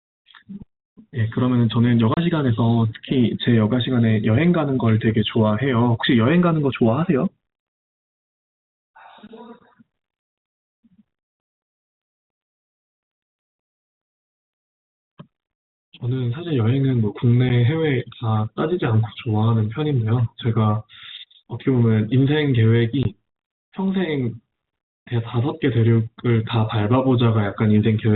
예, 그러면은 저는 여가 시간에서 특히 제 여가 시간에 여행 가는 걸 되게 좋아해요. 혹시 여행 가는 거 좋아하세요? 저는 사실 여행은 뭐 국내, 해외 다 따지지 않고 좋아하는 편인데요. 제가 어떻게 보면 인생 계획이 평생 대- 다섯 개 대륙을 다 밟아보자가 약간 인생 계획일